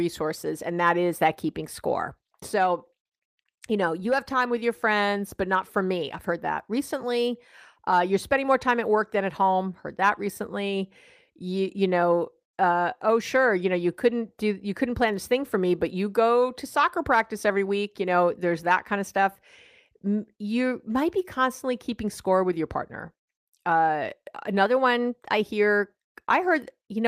resources, and that is that keeping score. So, you know, you have time with your friends, but not for me. I've heard that recently. Uh, you're spending more time at work than at home. Heard that recently. You you know uh, oh sure you know you couldn't do you couldn't plan this thing for me but you go to soccer practice every week you know there's that kind of stuff M- you might be constantly keeping score with your partner uh, another one i hear i heard you know